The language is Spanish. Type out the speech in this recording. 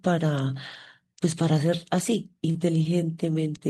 para, pues para ser así, inteligentemente